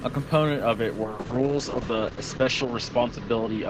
A component of it were "Rules of the especial responsibility